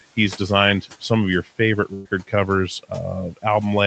He's designed some of your favorite record covers, uh, album